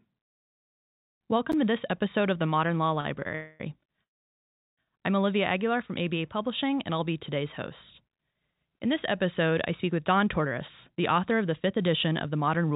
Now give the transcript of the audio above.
Welcome to this episode of the Modern Law Library. I'm Olivia Aguilar from ABA Publishing, and I'll be today's host. In this episode, I speak with Don Tortorice, the author of the fifth edition of the Modern